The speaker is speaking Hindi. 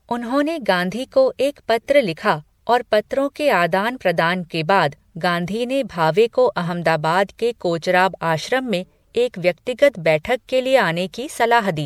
उन्होंने गांधी को एक पत्र लिखा और पत्रों के आदान प्रदान के बाद, गांधी ने भावे को अहमदाबाद के कोचराब आश्रम में एक व्यक्तिगत बैठक के लिए आने की सलाह दी।